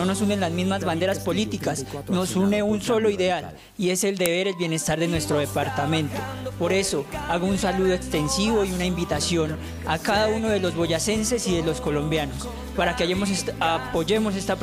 nos unen las mismas banderas políticas, nos une un solo ideal y es el deber, el bienestar de nuestro departamento. Por eso hago un saludo extensivo y una invitación a cada uno de los boyacenses y de los colombianos para que apoyemos esta